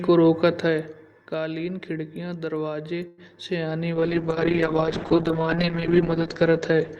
को रोकता है। कालीन खिड़कियाँ दरवाजे से आने वाली बड़ी आवाज़ को दबाने में भी मदद करता है।